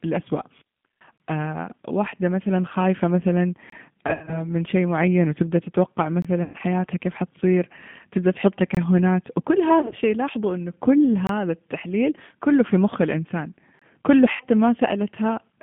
الأسوأ آه، واحدة مثلا خايفة مثلا آه، من شيء معين وتبدأ تتوقع مثلا حياتها كيف حتصير تبدأ تحط تكهنات وكل هذا الشيء لاحظوا أنه كل هذا التحليل كله في مخ الإنسان كله حتى ما سألتها